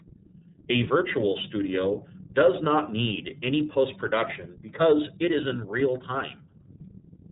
A virtual studio does not need any post production because it is in real-time.